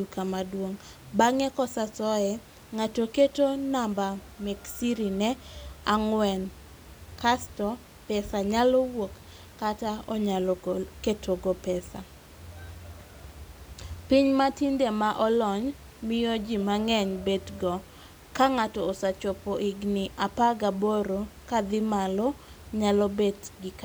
duka maduong', bang'e ka osesoye ng'ato keto number sirine ang'wen kasto pesa nyalo wuok kata onyalo ketogo pesa. Piny ma tinde ma olony miyo ji mang'eny betgo, ka ng'ato osechopo higni apar gaboro kathi malo nyalo bet gi